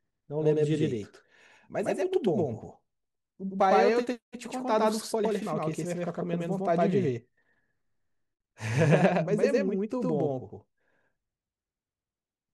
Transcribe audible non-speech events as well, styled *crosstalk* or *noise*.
Não lembro direito. Mas é muito bom, pô. O pai eu tenho que te contado o spoiler final, que aí você vai ficar com menos vontade de ver. *laughs* Mas é muito bom, pô.